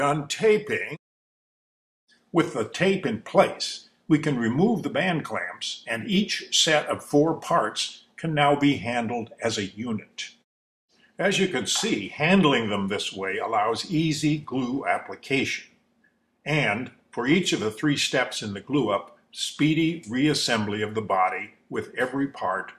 done taping. With the tape in place, we can remove the band clamps and each set of four parts can now be handled as a unit. As you can see, handling them this way allows easy glue application. And, for each of the three steps in the glue-up, speedy reassembly of the body with every part